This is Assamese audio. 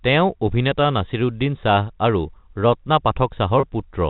তেওঁ অভিনেতা নাছিৰুদ্দিন শ্বাহ আৰু ৰত্না পাঠক শ্বাহৰ পুত্ৰ।